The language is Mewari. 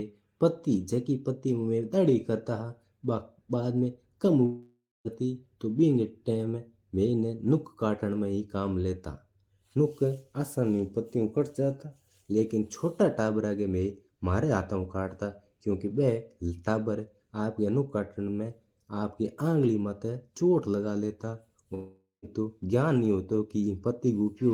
कट